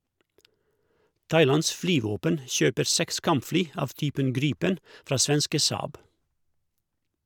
Thailands flyvåpen kjøper seks kampfly av typen Gripen fra svenske Saab.